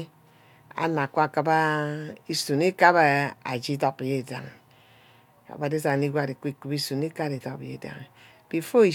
anor aka kuba îsonr îje iduck owidangha. akibara iseni ígo ari íke sunnor îkiba ìduck owídangha. befor